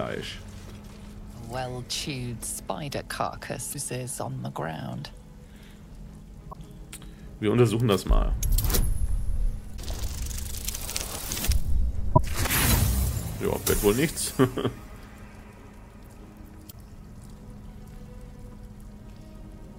well chewed spider carcass oozes on the ground. Wir untersuchen das mal. Ja, wird wohl nichts.